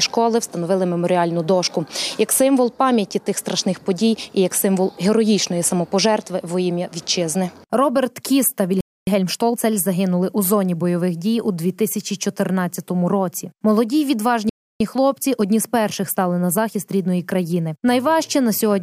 школи встановили меморіальну дошку як символ пам'яті тих страшних подій і як символ героїчної самопожертви во ім'я вітчизни. Роберт Кіс та Вільгельм Штолцель загинули у зоні бойових дій у 2014 році. Молоді й відважні хлопці одні з перших стали на захист рідної країни. Найважче на